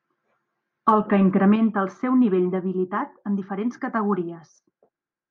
El que incrementa el seu nivell d'habilitat en diferents categories.